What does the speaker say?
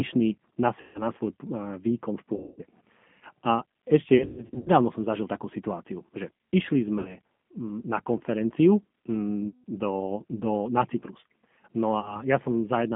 pyšný na seba, na svoj e, výkon v pôste. A ešte jednu vec. Nedávno som zažil takú situáciu, že išli sme mm, na konferenciu mm, do, do, na Cyprus. No ja som zajednával